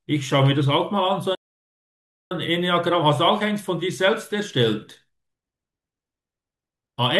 ich schaue mir das auch mal an, so ein Enneagramm. Hast du auch eins von dir selbst erstellt? Ah,